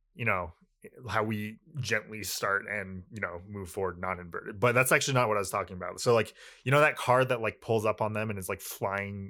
you know, how we gently start and you know move forward not inverted but that's actually not what i was talking about so like you know that card that like pulls up on them and is like flying